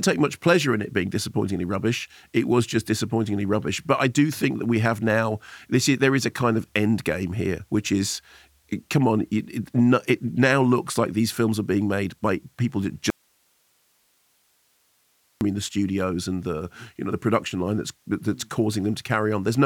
take much pleasure in it being disappointingly rubbish. It was just disappointingly rubbish. But I do think that we have now this is, there is a kind of end game here, which is come on, it, it, it, now looks like these films are being made by people that just mean the studios and the you know the production line that's that's causing them to carry on. There's no